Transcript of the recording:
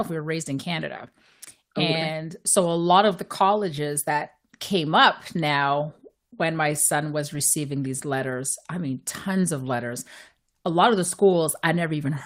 we were raised in Canada. Okay. Oh, and so a lot of the colleges that came up now when my son was receiving these letters, I mean, tons of letters, a lot of the schools I never even